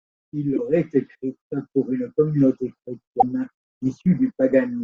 Il l'aurait écrite pour une communauté chrétienne issue du Paganisme.